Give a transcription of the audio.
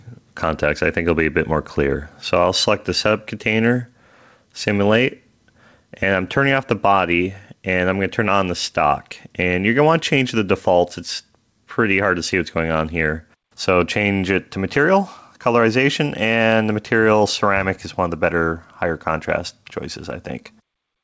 context. I think it'll be a bit more clear. So I'll select the setup container, simulate, and I'm turning off the body and I'm going to turn on the stock. And you're going to want to change the defaults. It's pretty hard to see what's going on here. So change it to material, colorization, and the material ceramic is one of the better higher contrast choices, I think.